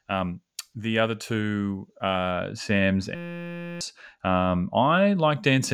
Um, the other two, uh, Sams and um, I like Dan